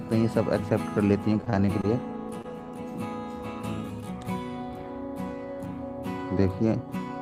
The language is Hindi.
सकते हैं ये सब एक्सेप्ट कर लेती हैं खाने के लिए देखिए